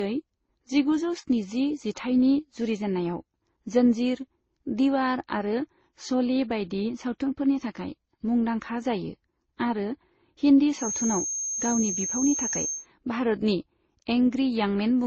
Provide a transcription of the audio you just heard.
जिगुजौ स्निजि जिथाइनि जुरिजेननायाव 'जन्जीर', 'दीवार' आरो 'श'ले' बायदि सावथुनफोरनि थाखाय मुंदांखा जायो आरो हिन्दी सावथुनाव गावनि बिफावनि थाखाय भारतनि 'एंग्री इयं मेन'